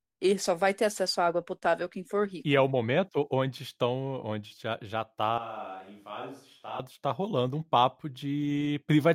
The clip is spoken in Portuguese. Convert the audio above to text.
e só vai ter acesso à água potável quem for rico. E é o momento onde estão, onde já está em vários estados, está rolando um papo de